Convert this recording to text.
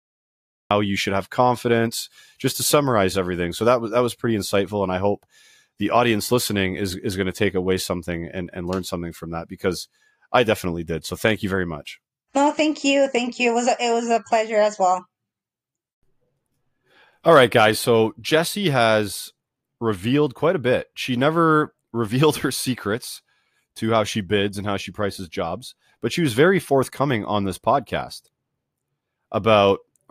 how you should have confidence. Just to summarize everything. So that was that was pretty insightful, and I hope the audience listening is is going to take away something and and learn something from that because I definitely did. So thank you very much. No, thank you, thank you. It was a, it was a pleasure as well. All right, guys. So Jesse has revealed quite a bit. She never revealed her secrets to how she bids and how she prices jobs, but she was very forthcoming on this podcast about